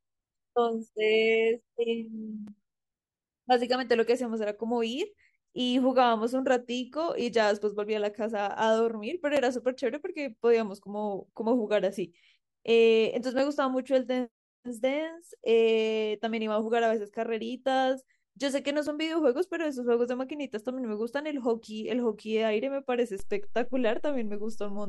Entonces, em, Básicamente lo que hacíamos era como ir y jugábamos un ratico y ya después volví a la casa a dormir, pero era súper chévere porque podíamos como, como jugar así. Eh, entonces me gustaba mucho el Dance Dance, eh, también iba a jugar a veces carreritas. Yo sé que no son videojuegos, pero esos juegos de maquinitas también me gustan. El hockey, el hockey de aire me parece espectacular, también me gusta un